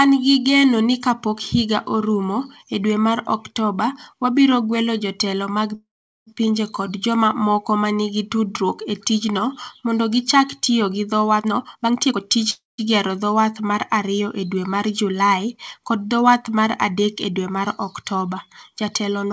An gi geno ni kapok higa orumo e dwe mar Oktoba, wabiro gwelo jotelo mag pinje kod joma moko ma nigi tudruok e tijno mondo gichak tiyo gi dho wathno bang' tieko tij gero dho wath mar ariyo e dwe mar Julai kod dho wath mar adek e dwe mar Oktoba, Jatelo